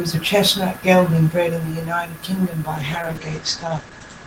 was a chestnut gelding bred in the United Kingdom by Harrowgate Stud.